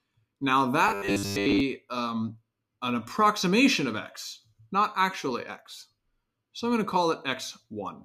Now that is a um, an approximation of x, not actually x. So I'm going to call it x1.